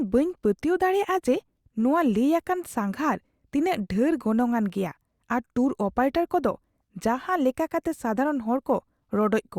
ᱵᱟᱹᱧ ᱯᱟᱹᱛᱭᱟᱹᱣ ᱫᱟᱲᱮᱭᱟᱜᱼᱟ ᱡᱮ ᱱᱚᱶᱟ ᱞᱟᱹᱭ ᱟᱠᱟᱱ ᱥᱟᱸᱜᱷᱟᱨ ᱛᱤᱱᱟᱹᱜ ᱰᱷᱮᱨ ᱜᱚᱱᱚᱝᱼᱟᱱ ᱜᱮᱭᱟ ᱟᱨ ᱴᱩᱨ ᱚᱯᱟᱨᱮᱴᱚᱨ ᱠᱚᱫᱚ ᱡᱟᱦᱟ ᱞᱮᱠᱟ ᱠᱟᱛᱮᱜᱥᱟᱫᱷᱟᱨᱚᱱ ᱦᱚᱲᱠᱚ ᱨᱚᱰᱚᱪ